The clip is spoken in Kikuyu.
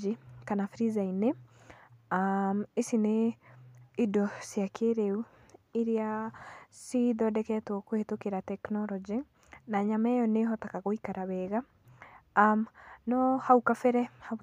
kana freezer -inĩ. Ici nĩ indo cia kĩrĩu iria cithondeketwo kũhĩtũkĩra tekinoronjĩ, na nyama ĩyo nĩ ĩhotaga gũĩkara wega. No hau kabere, hau